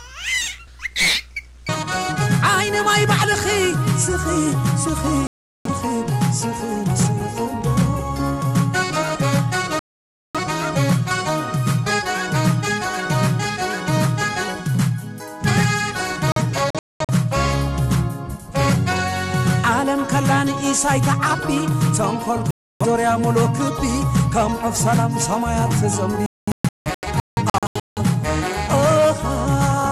ሳይተዓቢ ተንኰል ዙርያ ሙሉእ ክቢ ከም ዑፍ ሰላም ሰማያት ትዘምሪ ኣሃ